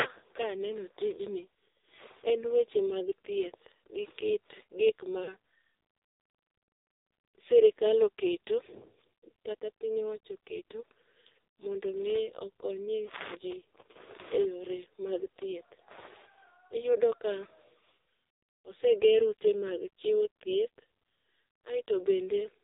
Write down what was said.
ka aneno tijni en weche mag thieth gi kit gik ma sirikal oketo kata piny owacho oketo mondo mi okonye ji eyore mag thieth. Iyudo ka oseger ute mag chiwo thieth, aeto bende